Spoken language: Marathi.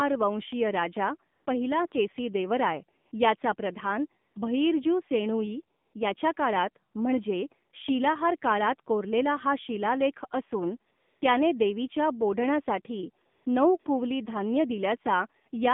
शिलाहारवंशीय राजा पहिला केसीदेवराय याचा प्रधान भइर्जू सेणुई याच्या काळात म्हणजे शिलाहार काळात कोरलेला हा शिलालेख असून त्याने देवीच्या बोडणासाठी नऊ कुवली धान्य दिल्याचा यात